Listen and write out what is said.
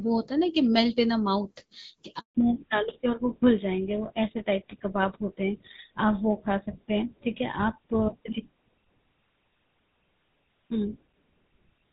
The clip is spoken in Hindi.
वो होता है ना कि मेल्ट इन अ माउथ कि मुंह में डालोगे और वो घुल जाएंगे वो ऐसे टाइप के कबाब होते हैं आप वो खा सकते हैं ठीक है आप हम्म